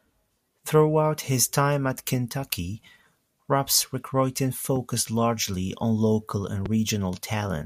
Throughout his time at Kentucky, Rupp's recruiting focused largely on local and regional talent.